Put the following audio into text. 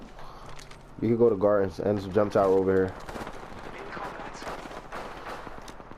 You can go to gardens and there's jump tower over here.